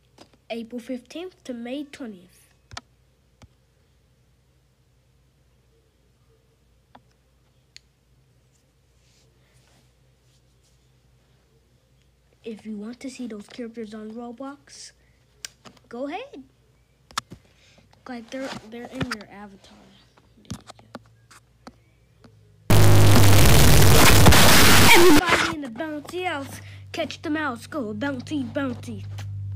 April 15th to May 20th. If you want to see those characters on Roblox, go ahead. Like they're they're in your avatar. Everybody in the bouncy house, catch the mouse, go bouncy, bouncy,